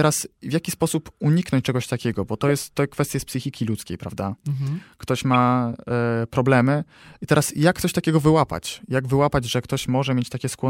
teraz w jaki sposób uniknąć czegoś takiego, bo to jest to kwestia z psychiki ludzkiej, prawda? Mhm. Ktoś ma e, problemy i teraz jak coś takiego wyłapać? Jak wyłapać, że ktoś może mieć takie